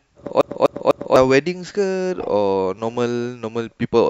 order a wedding skirt or normal normal people